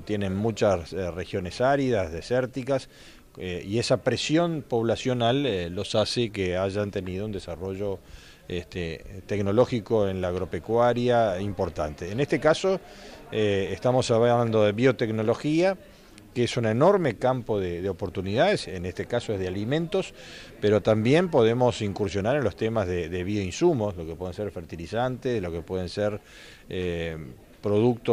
tienen muchas eh, regiones áridas, desérticas, eh, y esa presión poblacional los hace que hayan tenido un desarrollo este, tecnológico en la agropecuaria importante. En este caso estamos hablando de biotecnología, que es un enorme campo de, oportunidades, en este caso es de alimentos, pero también podemos incursionar en los temas de, de bioinsumos, lo que pueden ser fertilizantes, lo que pueden ser eh, productos